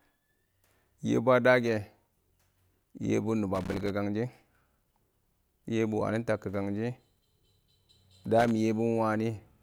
yɛbu a dakɛ yɛbu nɪba bilkɪkəng shji yɛbu wangɪn bilkɪkəng shɪ daan yɛbu iɪng wanɪ